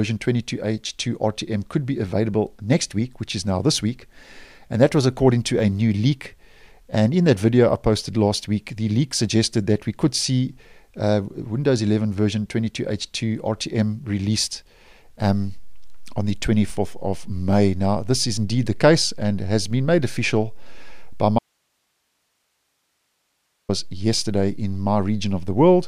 version 22H2 RTM could be available next week, which is now this week, and that was according to a new leak. And in that video I posted last week, the leak suggested that we could see uh, Windows 11 version 22H2 RTM released um, on the 24th of May. Now, this is indeed the case and has been made official by was yesterday in my region of the world.